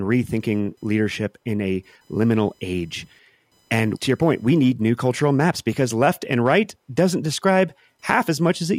rethinking leadership in a liminal age. And to your point, we need new cultural maps because left and right doesn't describe half as much as it